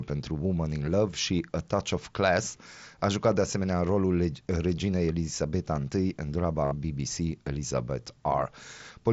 pentru Woman in Love și A Touch of Class. A jucat de asemenea rolul reginei Elisabeta I în draba BBC Elizabeth R.